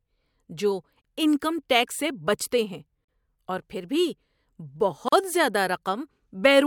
جو income tax سے بچتے ہیں اور پھر بھی بہت زیادہ رقم بیرون